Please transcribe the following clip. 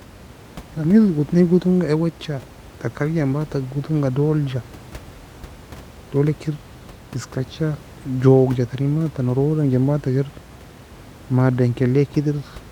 قميص قطني قطن ga aweicha ter karjei en badta قطن ga doalja doal ekir eskacha jogeja tern badra norod engi badta kir مادة enkelak edir